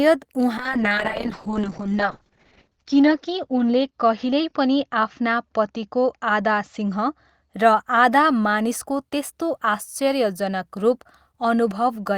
सायद उहाँ नारायण हुनुहुन्न, किनकि उनले कहिल्यै पनि आफ्ना पतिको आधा सिंह र आधा मानिसको त्यस्तो आश्चर्यजनक रूप अनुभव